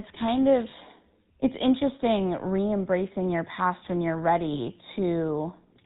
it's kind of, it's interesting re embracing your past when you're ready to